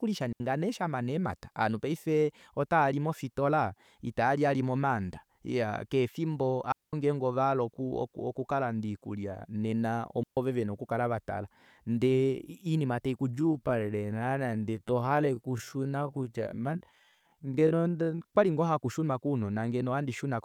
shaninga nee kuli shamana eemata ovanhu paife otavali mofitola itavali vali momaanda keshe efimbo ngenge ovanhhu ovahala okukalanda oikulya nena omwoove vena okukala vatala ndee oinima taikudjuupalele nana ndeetohale kutya mani ngeno okwali ngoo hakushunwa kounona ngeno ndee